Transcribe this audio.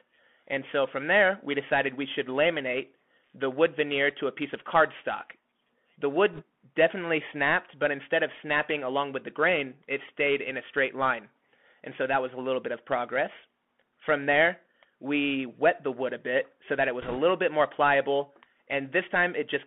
and so from there, we decided we should laminate the wood veneer to a piece of cardstock. The wood definitely snapped, but instead of snapping along with the grain, it stayed in a straight line. And so that was a little bit of progress. From there, we wet the wood a bit so that it was a little bit more pliable. And this time it just